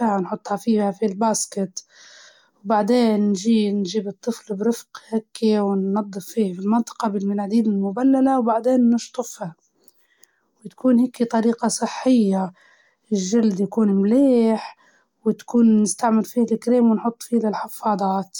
تكون ضاغطة على